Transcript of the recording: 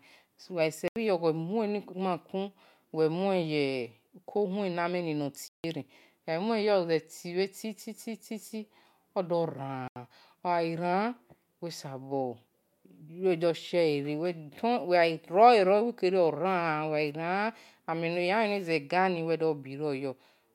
ekpamakin uwe muye uko khun amen noti bhe-ren ogha ze tere ti ti ti odoran, ogha ran uwi sabo abo shie-re ogha ran, elamhen ze gani uwi do burel yo